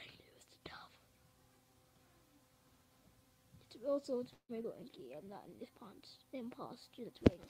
new stuff. It's also it's Maple Inky. I'm not an imposter. that's wearing a